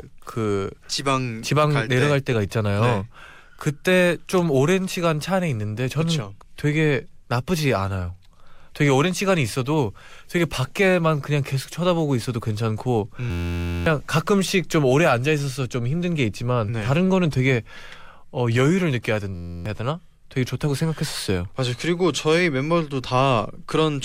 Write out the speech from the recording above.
그 지방 지방 내려갈 때. 가 있잖아요. 네. 그때 좀 오랜 시간 차 안에 있는데 저는 그쵸. 되게 나쁘지 않아요. 되게 오랜 시간이 있어도 되게 밖에만 그냥 계속 쳐다보고 있어도 괜찮고 그냥 가끔씩 좀 오래 앉아 있어서 좀 힘든 게 있지만 네. 다른 거는 되게 어, 여유를 느껴야 된다고 해야 되나? 되게 좋다고 생각했었어요. 맞아요. 그리고 저희 멤버들도 다 그런